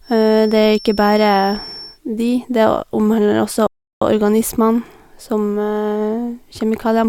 Det er ikke bare de, det å omhandler også organismene som kjemikaliene